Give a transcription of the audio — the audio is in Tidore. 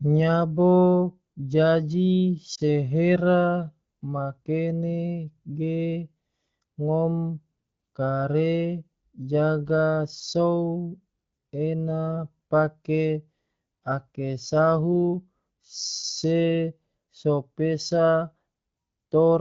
Nyabo jaji se hera ma kene ge ngom kare jaga sou ena pake ake sahu se so pesa tora